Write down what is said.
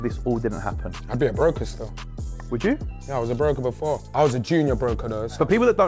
this all didn't happen? I'd be a broker still. Would you? Yeah, I was a broker before. I was a junior broker though. So. For people that don't